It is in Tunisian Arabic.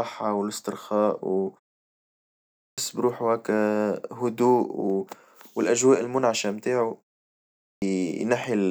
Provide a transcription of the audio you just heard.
والاسترخاء والواحد يحس بروحو هاكا هدوء والأجواء المنعشة متاعو ينحي